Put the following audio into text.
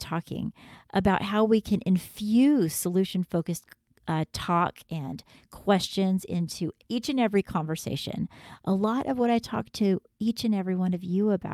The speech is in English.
talking about how we can infuse solution focused uh, talk and questions into each and every conversation. A lot of what I talk to each and every one of you